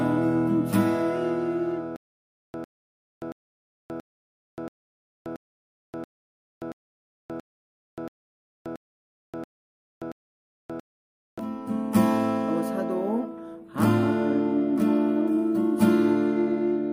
제안